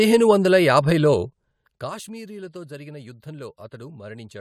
పదిహేను వందల యాభైలో కాశ్మీరీలతో జరిగిన యుద్ధంలో అతడు మరణించాడు.